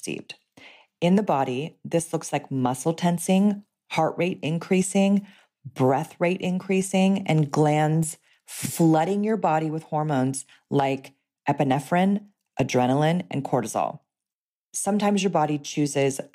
perceived. In the body, this looks like muscle tensing, heart rate increasing, breath rate increasing, and glands flooding your body with hormones like epinephrine, adrenaline, and cortisol. Sometimes your body chooses